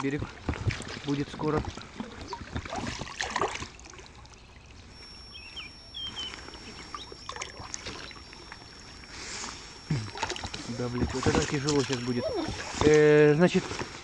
Берег будет скоро. Да блядь. это так тяжело сейчас будет. Э, значит,